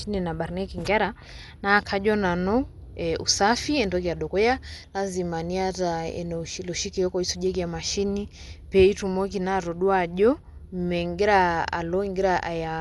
nabarnieki nkera naa kajo nanu usafi entoki e dukuya, lasima niata loshi keek oisujieki emashini pee itumoki naa atodua ajo mingira alo naa ingira